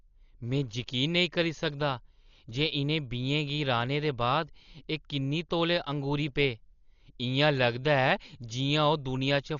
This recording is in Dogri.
में जकीन नेईं करी सकदा जे इʼनें बीएं गी राह्‌ने दे बाद एह् किन्ने तौले ङूरी पे। इʼयां लगदा ऐ जिʼयां ओह् दुनिया च